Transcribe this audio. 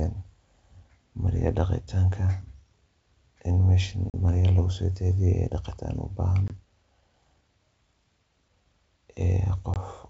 marya dheqitaanka. Inn meeshan marya lugusodaadiyey deqitaan u baahan. Qof